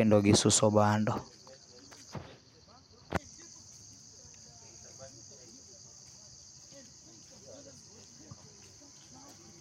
kendo gisuso bando.